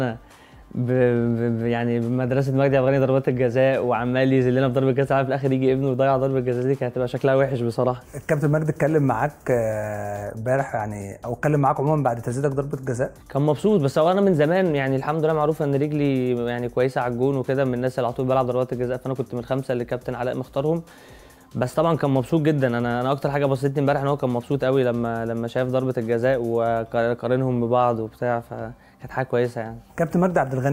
ب... ب... يعني بمدرسه مجدي عبد ضربات الجزاء وعمال لنا بضربه جزاء في الاخر يجي ابنه يضيع ضربه الجزاء دي كانت هتبقى شكلها وحش بصراحه الكابتن مجدي اتكلم معاك آه، امبارح يعني او اتكلم معاك عموما بعد تسديدك ضربه جزاء كان مبسوط بس هو انا من زمان يعني الحمد لله معروف ان رجلي يعني كويسه على الجون وكده من الناس اللي على طول بلعب ضربات الجزاء فانا كنت من الخمسه اللي الكابتن علاء مختارهم بس طبعا كان مبسوط جدا انا انا اكتر حاجه بسطتني امبارح ان هو كان مبسوط قوي لما لما شاف ضربه الجزاء وقارنهم ببعض وبتاع ف كانت حاجه كويسه يعني كابتن مجدي عبد الغني